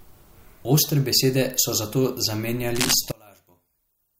Ostre besede so zato zamenjali s tolažbo.